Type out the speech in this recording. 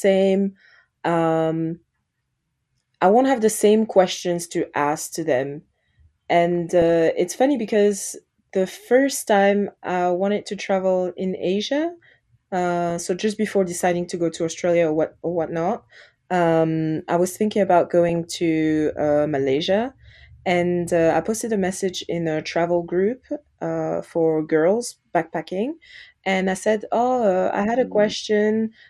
same. Um, I won't have the same questions to ask to them and uh, it's funny because the first time I wanted to travel in Asia, uh, so just before deciding to go to Australia or what or whatnot, um, I was thinking about going to uh, Malaysia, and uh, I posted a message in a travel group uh, for girls backpacking, and I said, "Oh, uh, I had a mm. question